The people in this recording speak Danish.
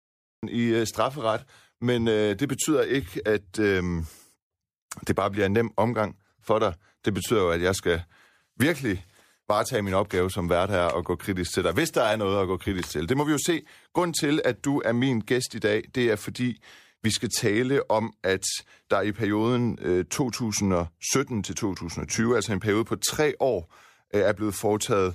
i øh, strafferet. Men øh, det betyder ikke, at øh, det bare bliver en nem omgang for dig. Det betyder jo, at jeg skal virkelig varetage min opgave som vært her og gå kritisk til dig, hvis der er noget at gå kritisk til. Det må vi jo se. Grunden til, at du er min gæst i dag, det er fordi, vi skal tale om, at der i perioden øh, 2017 til 2020, altså en periode på tre år, øh, er blevet foretaget